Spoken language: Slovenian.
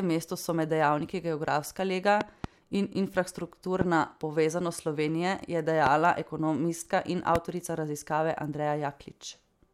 mestu so med dejavniki geografska lega in infrastrukturna povezanost Slovenije, je dejala ekonomistka in avtorica raziskave Andreja Jaklič.